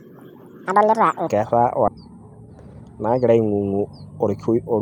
adolita inkerra nagira aing'ong'u